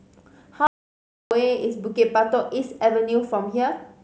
how away is Bukit Batok East Avenue from here